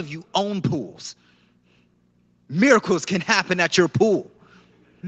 of you own pools. Miracles can happen at your pool. Hmm?